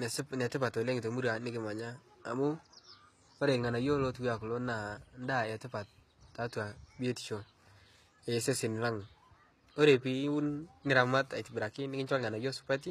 enetipat oooleng to murua nikimanya amu ore nganayio lotiu kulo naa aa edaa etipat tiatua biotisho eseseni lang. Ore pee iun niramat atibiraki nikicho irnganayio supati